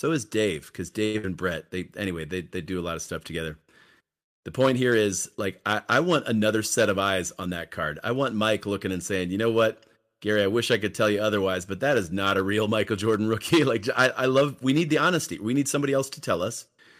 So is Dave, because Dave and Brett, they anyway, they, they do a lot of stuff together. The point here is like I, I want another set of eyes on that card. I want Mike looking and saying, you know what, Gary, I wish I could tell you otherwise, but that is not a real Michael Jordan rookie. like I, I love we need the honesty. We need somebody else to tell us.